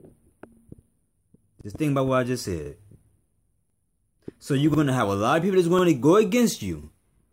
Just think about what I just said. So you're going to have a lot of people that's going to go against you,